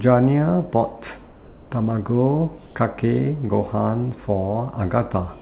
Lugenia bought Tamago Kake Gohan For Agatha